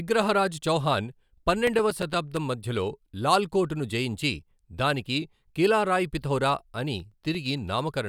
విగ్రహరాజ్ చౌహాన్ పన్నెండవ శతాబ్దం మధ్యలో లాల్ కోట్ ను జయించి దానికి కిలా రాయ్ పిథౌరా అని తిరిగి నామకరణం